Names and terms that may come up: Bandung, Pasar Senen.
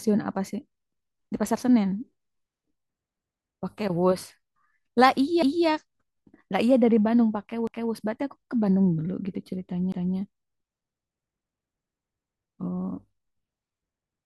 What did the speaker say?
Stasiun apa sih? Di Pasar Senen. Pakai bus. Lah iya Lah iya dari Bandung pakai bus. Berarti aku ke Bandung dulu gitu ceritanya. Oh,